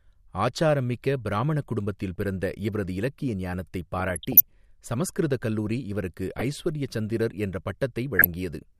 ஆச்சாரமிக்க பிராமணக் குடும்பத்தில் பிறந்த இவரது இலக்கிய ஞானத்தை பாராட்டி சமஸ்கிருத கல்லூரி இவருக்கு ஐஸ்வர்ய சந்திரர் என்ற பட்டத்தை வழங்கியது.